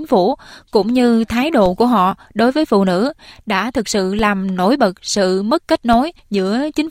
phủ cũng như thái độ của họ đối với phụ nữ đã thực sự làm nổi bật sự mất kết nối giữa chính